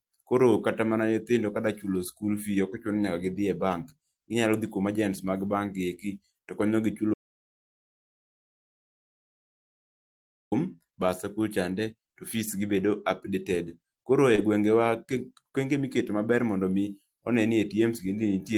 koro kata mana nyithindo ka dwa chulo skul fes ok ochu no ni nyaka gi dhi e banks gi nyalo dhi mana e agents gi eki to konyo gi chulo kuom bursar kucho chande to fees gi bedo updated. koro e gwengewa okenge mi iketo ma ber mondo mi one ni atms gi nitiere,